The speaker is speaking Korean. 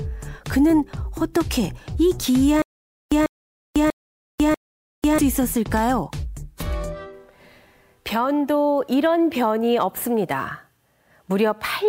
그는 어떻게 이 기이한 수 있었을까요? 변도 이런 변이 없습니다. 무려 8년